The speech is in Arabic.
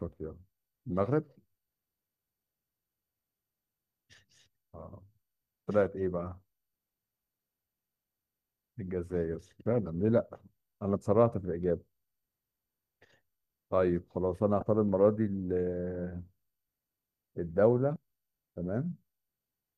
أفريقيا المغرب آه. طلعت إيه بقى الجزائر فعلا ليه لأ أنا اتسرعت في الإجابة طيب خلاص أنا هختار المرة دي ال- الدولة تمام